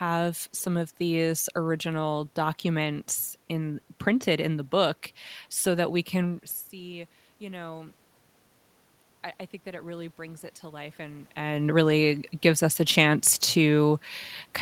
have some of these original documents in printed in the book so that we can see, you know, I, I think that it really brings it to life and and really gives us a chance to